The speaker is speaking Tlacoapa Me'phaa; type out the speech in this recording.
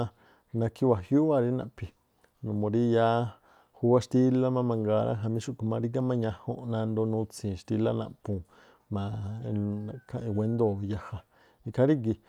nakhí wajiúúꞌ wáa̱ rí naꞌphi. Numuu rí júwá xtílá má mangaa rá, jamí xúꞌkhu̱ má rígá má ñajunꞌ nandoo nutsii̱n xtílá naꞌphuu̱n ra̱ꞌkháá e̱wéndoo̱ yaja. Ikhaa rígi̱